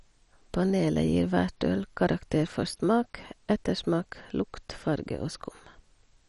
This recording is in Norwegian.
Panelet gir hvert øl karakter for smak, ettersmak, lukt, farge og skum.